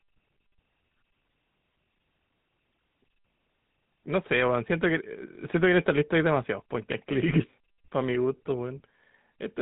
No sé, weón. Siento que, eh, siento que en esta lista hay demasiados point and click. Para mi gusto, weón. Este